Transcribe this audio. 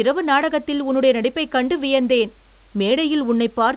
நாடகத்தில் உன்னுடைய நடிப்பைக் கண்டு வியந்தேன். மேடையில் உன்னைப் பார்த்து